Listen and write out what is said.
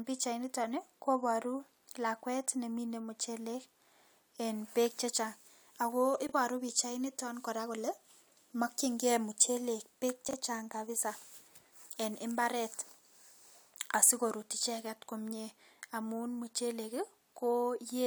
pichainiton ii koboru lakwet nemine muchelek en beek chechang ako iboru pichainiton kole mokchingee muchelek beek chechang kabisa en imbaret asikorut icheget komie amun muchelek ii koo yee